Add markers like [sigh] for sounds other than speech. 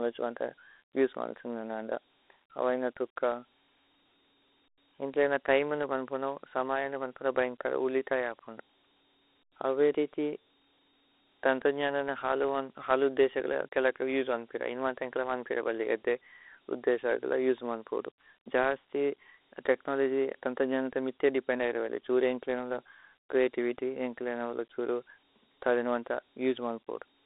വന്പുന ഉസേ വന്പുന്ദു അവൈന ഥുക്ക ഏന്കല ന। തിമേ ന വന്പുന സമയ ന വന്പുന ബൈന്കര ഉലിത। അപുന്ദു അവേരിഥി [hesitation] തന്ത ജ്നന ന। [hesitation] ഹലു ഉദ്ദേസഗല കേല്ലക ഉസേ വന്പിര। ഏന്കല വന്പിര ബലി ഏദ്ദ ഉദ്ദേസഗല ഉസേ വന്പുദു। ജസ്തി തേഛ്നോലോഗ്യ് തന്ത ജ്നന ത മിത്തേ ദേപേന്ദ। ഏരവലേ ഛ്ഹുരു ഏന്കല ജ്നന ഓല ച്രേഅതിവിത്യ്। ഏന്കല ജ്നന ഓല ഛുരു ഥലേന വന്പ ഉസേ വന്പുദു।